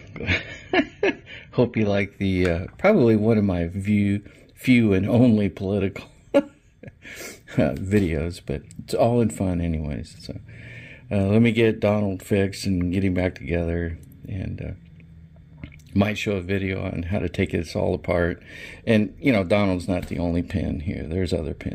Hope you like the uh, probably one of my view, few and only political Uh, videos, but it's all in fun, anyways. So uh, let me get Donald fixed and get him back together, and uh, might show a video on how to take this all apart. And you know, Donald's not the only pin here. There's other pins